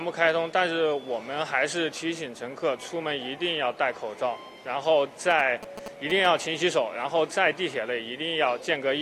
部开通，但是我们还是提醒乘客出门一定要戴口罩，然后再。一定要勤洗手，然后在地铁内一定要间隔一